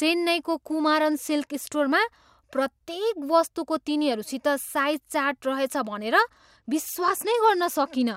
चेन्नईको कुमारन सिल्क स्टोरमा प्रत्येक वस्तुको तिनीहरूसित साइज चार्ट रहेछ भनेर विश्वास नै गर्न सकिनँ।